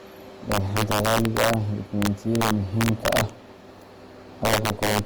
dhagxaanta qaaliga ah, dukumentiyada muhiimka ah, qalab koronto